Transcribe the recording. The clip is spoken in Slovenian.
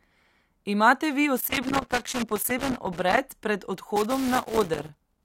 Imate vi osebno kakšen poseben obred pred odhodom na oder?